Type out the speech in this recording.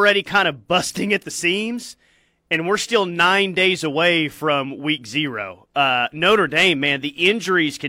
already kind of busting at the seams, and we're still nine days away from week zero. Uh, Notre Dame, man, the injuries